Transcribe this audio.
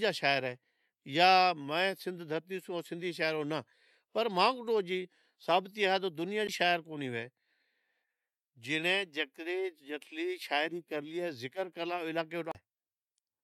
جا شاعر اہیں یا میں سندھ دھرتی چھو ثابتی اہے کہ دنیا جا شاعر کنیں ہوئیں جنیں جیتری جعتری شاعری کرلی اے زکر کرلا ایں اوئے علاقے میں ایں